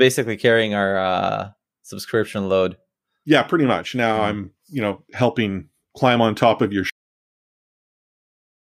basically carrying our uh, subscription load. Yeah, pretty much. Now hmm. I'm, you know, helping climb on top of your